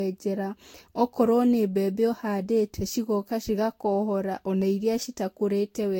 cigakwenjera, okorwo nĩ mbembe ũhandĩte cigoka cigakohora ona irĩa citakũrĩte